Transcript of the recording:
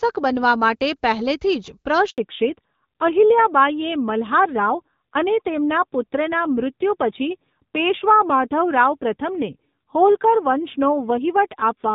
બનવા માટે પહેલેથી જ પ્રશિક્ષિત, અહિલ્યા બાઈએ મલ્હાર રાવ અને તેમના પુત્રના મૃત્યુ પછી પેશવા માધવ રાવ પ્રથમને હોલકર વંશનો વહીવટ આપવા